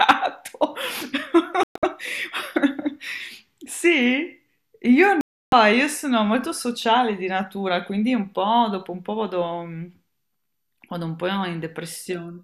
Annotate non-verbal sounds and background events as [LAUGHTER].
[LAUGHS] Sì, io no, io sono molto sociale di natura, quindi un po' dopo un po' vado, vado un po' in depressione.